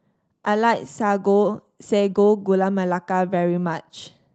I like Sago Gula Melaka very much